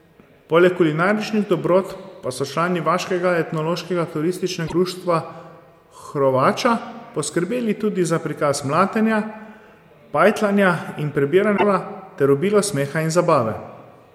Poleg kulinaričnih dobrot pa so člani Vaškega etnološkega turističnega društva Hrovača poskrbeli tudi za prikaz mlatenja, pajtlanja in prebiranja fižola ter obilo smeha in zabave.